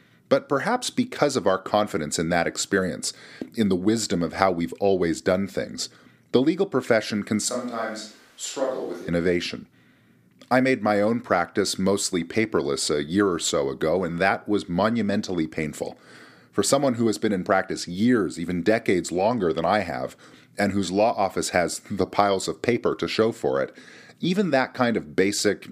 But perhaps because of our confidence in that experience, in the wisdom of how we've always done things, the legal profession can sometimes struggle with innovation. I made my own practice mostly paperless a year or so ago, and that was monumentally painful. For someone who has been in practice years, even decades longer than I have, and whose law office has the piles of paper to show for it, even that kind of basic,